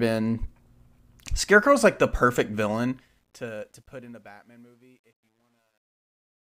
been. Scarecrow's like the perfect villain to to put in a Batman movie if you wanna if you wanna